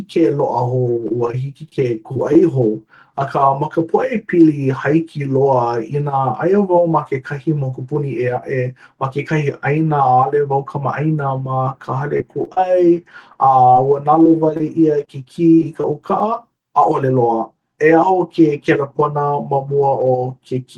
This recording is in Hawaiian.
ke loʻa hou, ua hiki ke kūʻai hou. akā, ma ka pōʻaiapili haiki loa inā aia wau ma kekahi mokupuni ʻē aʻe ma kekahi ʻāina ʻaʻale wau kamaʻāina ma ka hale kūʻai a ua nalowale ʻia ke kī i kaʻu kaʻa. ʻaʻole loa e aho ke kelepona ma mua o ke kī.